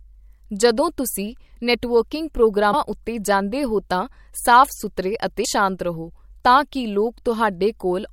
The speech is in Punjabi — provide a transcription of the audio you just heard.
ਜਦੋਂ ਤੁਸੀਂ ਨੈੱਟਵਰਕੀੰਗ ਪ੍ਰੋਗਰਾਮਾਂ ਉੱਤੇ ਜਾਂਦੇ ਹੋ ਤਾਂ ਸਾਫ਼ ਸੁਥਰੇ ਅਤੇ ਸ਼ਾਂਤ ਰਹੋ, ਤਾਂ ਕਿ ਲੋਕ ਤੁਹਾਡੇ ਕੋਲ